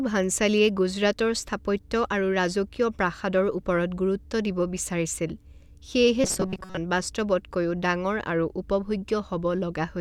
ভাঞ্চালীয়ে গুজৰাটৰ স্থাপত্য আৰু ৰাজকীয় প্ৰাসাদৰ ওপৰত গুৰুত্ব দিব বিচাৰিছিল, সেয়েহে ছবিখন বাস্তৱতকৈও ডাঙৰ আৰু উপভোগ্য হ'ব লগা